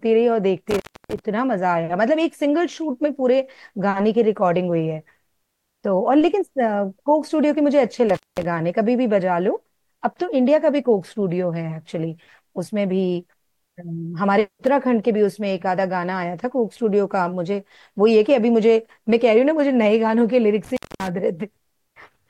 रही और देखती इतना मजा आया मतलब एक सिंगल शूट में पूरे गाने की रिकॉर्डिंग हुई है तो और लेकिन अ, कोक स्टूडियो के मुझे अच्छे गाने कभी भी बजा लो अब तो इंडिया का भी कोक स्टूडियो है एक्चुअली उसमें भी अम, हमारे उत्तराखंड के भी उसमें एक आधा गाना आया था कोक स्टूडियो का मुझे वो ये कि अभी मुझे मैं कह रही हूँ ना मुझे नए गानों के लिरिक्स याद रहते